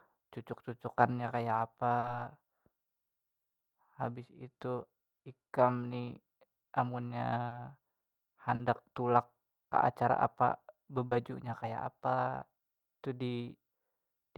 cucuk cucukannya kaya apa habis itu ikam ni amunnya handak tulak ke acara apa bebajunya kaya apa itu di